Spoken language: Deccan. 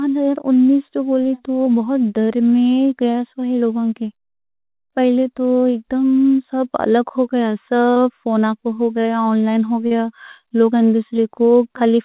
2019 جو بولے تو بہت ڈر میں گیا سوہے لوگوں کے۔ پہلے تو ایک دم سب الگ ہو گیا۔ سب فون پر ہو گیا، آن لائن ہو گیا، لوگاں ایک دوسری کوں خالی